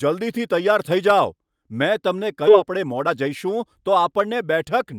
જલ્દીથી તૈયાર થઈ જાઓ! મેં તમને કહ્યું આપણે મોડા જઈશું તો આપણને બેઠક